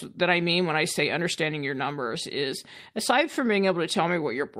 that I mean when I say understanding your numbers is aside from being able to tell me what your